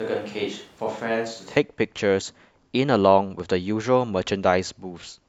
cage for fans to take pictures in along with the usual merchandise booths